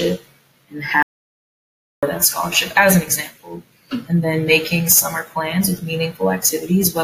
and have that scholarship, as an example. And then making summer plans with meaningful activities, whether